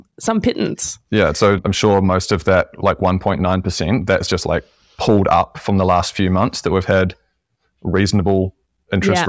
some pittance. Yeah. So I'm sure most of that, like 1.9%, that's just like pulled up from the last few months that we've had reasonable interest